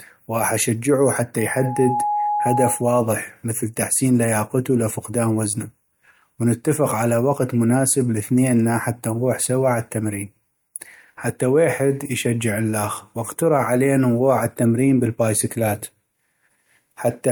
وغاح اشجعو حتى يحدد هدف واضح مثل تحسين لياقتو لو فقدان وزنو ، ونتفق على وقت مناسب لثنينا حتى نغوح سوى عالتمرين حتى ويحد يشجع اللاخ ، واقترح علينو نغوح عالتمرين بالبايسكلات حتى